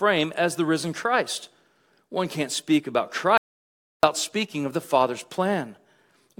frame as the risen Christ. One can't speak about Christ without speaking of the Father's plan.